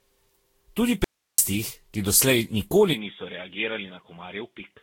Tudi pri tistih, ki doslej nikoli niso reagirali na komarjev pik.